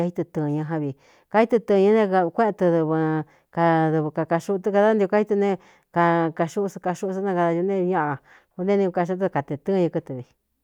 ítɨ tɨ̄ñɨ ján vi kaítɨ tɨ̄ñɨ né kuéꞌen tɨdɨvɨ kadɨvɨ kaka xuꞌu tɨ kadá ntio kaítɨ ne kakaxuꞌu saka xuꞌu sá na kadañūꞌ néu ñaꞌaa kuntéeni kukaxáꞌú tɨ kātee tɨ́ñɨ kɨtɨ vi.